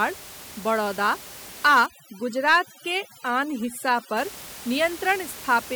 बड़ौदा आ गुजरात के आन हिस्सा पर नियन्त्रण स्थापित